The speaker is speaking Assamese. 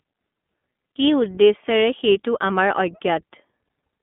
কি উদ্দেশ্যেৰে সেইটো আমাৰ অজ্ঞাত